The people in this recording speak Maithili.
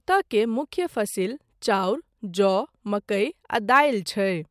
एतय के मुख्य फसिल चाउर, जौ, मकई आ दालि छै।